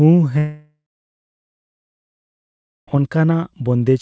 ᱦᱩᱸ᱾ ᱚᱱᱠᱟᱱᱟᱜ ᱵᱚᱱᱫᱮᱡ